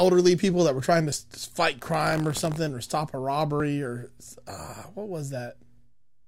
elderly people that were trying to fight crime or something, or stop a robbery, or uh, what was that?